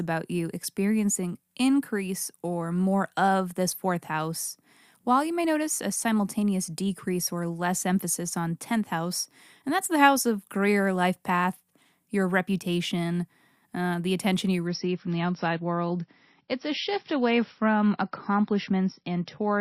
about you experiencing increase or more of this fourth house. While you may notice a simultaneous decrease or less emphasis on 10th house, and that's the house of career, life path, your reputation, uh, the attention you receive from the outside world, it's a shift away from accomplishments and towards